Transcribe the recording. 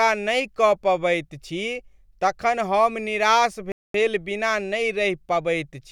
नहि कऽ पबैत छी तखन हम निराश भेल बिना नहि रहि पबैत